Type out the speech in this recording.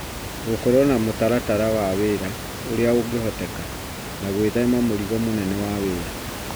Gũkorwo na mũtaratara wa wĩra ũrĩa ũngĩhoteka na gwĩthema mũrigo mũnene wa wĩra